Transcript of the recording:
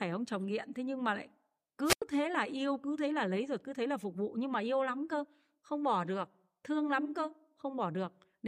phải ông chồng nghiện thế nhưng mà lại cứ thế là yêu cứ thế là lấy rồi cứ thế là phục vụ nhưng mà yêu lắm cơ không bỏ được thương lắm cơ không bỏ được đấy